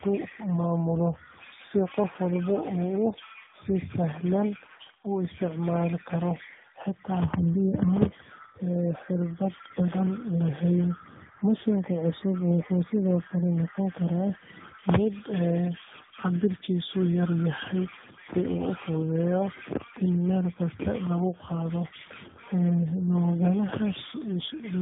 maamulo, si qof walba uu si sahlan u isticmaali karo xitaa haddii aanu khibrad badan lahayn. Mashiinka cusub wuxuu sidoo kale noqon karaa mid cabbirkiisu yar yaay si uu u fududaado in meel kasta lagu qaado,